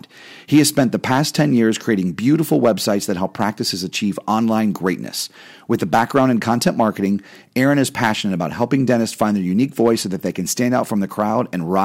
He has spent the past 10 years creating beautiful websites that help practices achieve online greatness. With a background in content marketing, Aaron is passionate about helping dentists find their unique voice so that they can stand out from the crowd and